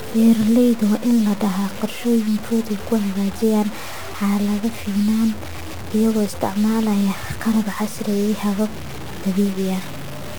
Beeralayda waa inay lahaadaan qorshooyin ay ku hagaajinayaan xaaladda finan iyagoo isticmaalaya qalab casri ah iyo hababka dabiiciga ah.